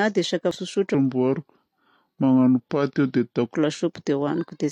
anahy dia sakafo tsotsotra ny amboariko. Magnano paty aho dia ataoko lasopy dia ohaniko.